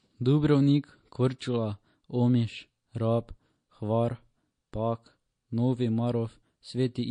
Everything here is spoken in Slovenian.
Dubrovnik, Korčula, Omiš, Rab, Hvar, Pag, Novi Marof, Sveti